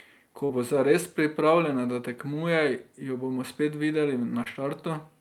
Ko bo zares pripravljena, da tekmuje, jo bomo spet videli na štartu.